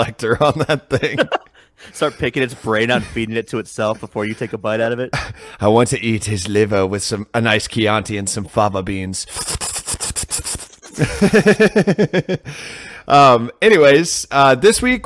Lecter on that thing. Start picking its brain out, and feeding it to itself before you take a bite out of it. I want to eat his liver with some a nice Chianti and some fava beans. Um, anyways, uh, this week